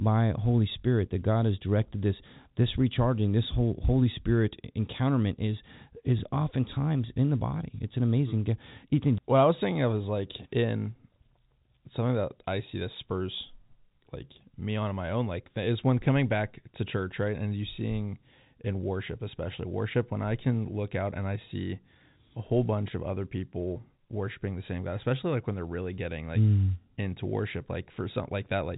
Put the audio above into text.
by Holy Spirit that God has directed this this recharging, this whole Holy Spirit encounterment is is oftentimes in the body. It's an amazing gift. Ethan. What I was thinking of is like in something that I see that spurs like me on my own, like is when coming back to church, right? And you seeing in worship, especially worship, when I can look out and I see a whole bunch of other people worshiping the same God, especially like when they're really getting like mm. into worship, like for something like that, like